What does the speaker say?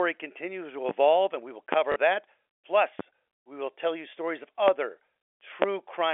continues to evolve, and we will cover that. Plus, we will tell you stories of other true crime